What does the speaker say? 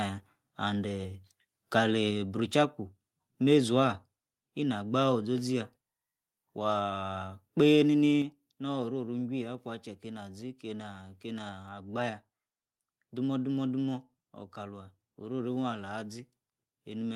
na-ya ane kali brechraku mezah ina gba ozozi-ya waa kpeni-ni no-oro-ru chwi akwa che kena azi che akeni agba yah domo-domo okalor oro-ri wah ala-zi enime